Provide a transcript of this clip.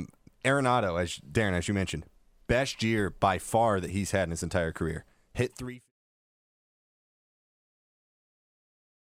Arenado, as Darin, as you mentioned, best year by far that he's had in his entire career. Hit 315, 379 on base percentage. When was Four, this last year?